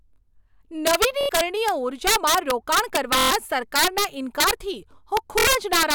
નવીનીકરણીય ઊર્જામાં રોકાણ કરવાના સરકારના ઈનકારથી હું ખૂબ જ નારાજ